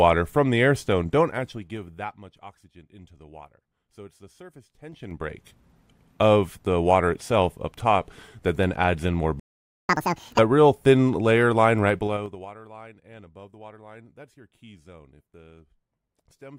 water from the air stone don't actually give that much oxygen into the water. So it's the surface tension break of the water itself up top that then adds in more bubbles. So that real thin layer line right below the water line and above the water line, that's your key zone. If the stems